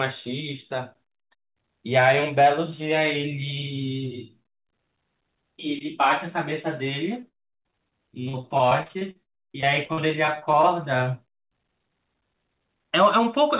machista. E aí um belo dia ele E ele bate a cabeça dele no poste. E aí quando ele acorda. É, um- é um pouco, é